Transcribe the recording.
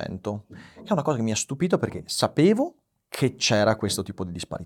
che è una cosa che mi ha stupito perché sapevo che c'era questo tipo di disparità,